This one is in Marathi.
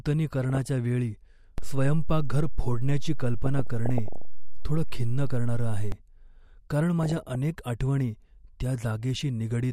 नूतनीकरणाच्या वेळी स्वयंपाकघर फोडण्याची कल्पना करणे थोडं खिन्न करणारं आहे, कारण माझ्या अनेक आठवणी त्या जागेशी निगडीत